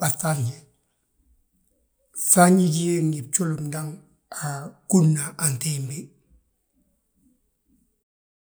a fŧafñe, fŧafñe bgí ge ndi bjuli mdaŋ a bgúudna antimbi. Bjul ma